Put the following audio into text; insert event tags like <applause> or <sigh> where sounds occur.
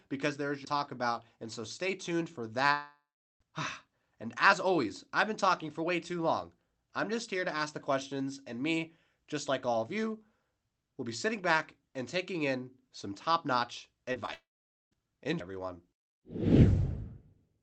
because there's talk about, and so stay tuned for that. <sighs> And as always, I've been talking for way too long. I'm just here to ask the questions, and me, just like all of you, will be sitting back and taking in some top notch advice. Enjoy, everyone.